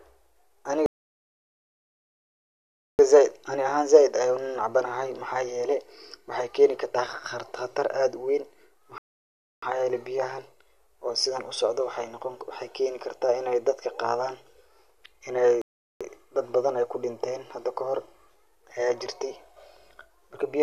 Ani axan zaid ayan unacbanaxay, maxa yelee, maxay keni karta qatar adh uwen, waxaa yele biyaxan o sidhan usoco waxa keni karta inay dad badhan kudinten xada kaxor aya jirte, marka